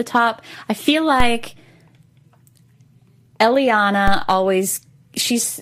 top? I feel like Elliana always she's